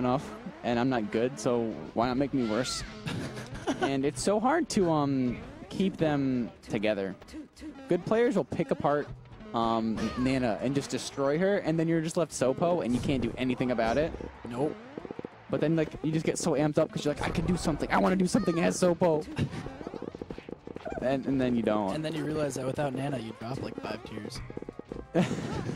enough and I'm not good, so why not make me worse? and it's so hard to um keep them together. Good players will pick apart um, Nana and just destroy her, and then you're just left Sopo and you can't do anything about it. Nope. But then like you just get so amped up because you're like, I can do something. I want to do something as Sopo. and, and then you don't. And then you realize that without Nana, you drop like five tiers. well,